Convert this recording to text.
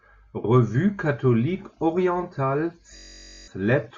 "Revue Catholique Orientale, Lettres,